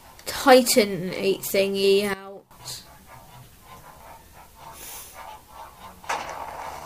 Titan thingy out.